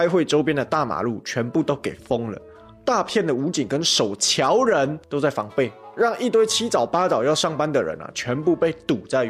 会周边的大马路全部都给封了。大片的武警跟守桥人都在防备，让一堆七早八早要上班的人啊，全部被堵在